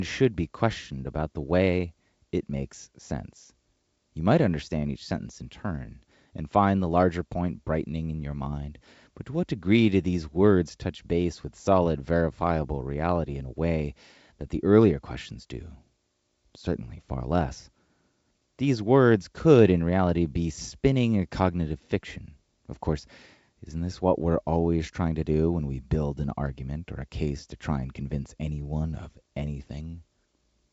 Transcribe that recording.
should be questioned about the way it makes sense. You might understand each sentence in turn and find the larger point brightening in your mind, but to what degree do these words touch base with solid, verifiable reality in a way that the earlier questions do? Certainly far less. These words could, in reality, be spinning a cognitive fiction. Of course, isn't this what we're always trying to do when we build an argument or a case to try and convince anyone of anything?